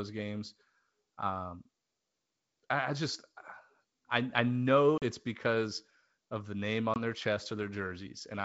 those games. Um, I, I just, I, I know it's because of the name on their chest or their jerseys, and